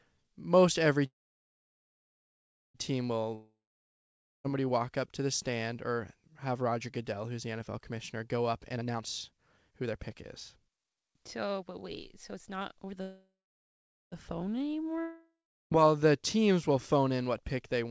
most every team will somebody walk up to the stand or have Roger Goodell, who's the NFL commissioner, go up and announce who their pick is. So, but wait, so it's not over the phone anymore? Well, the teams will phone in what pick they